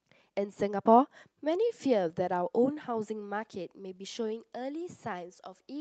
in Singapore many fear that our own housing market may be showing early signs of